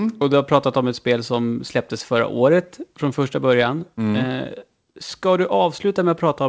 Och du har pratat om ett spel som släpptes förra året från första början. Mm. Eh, ska du avsluta med att prata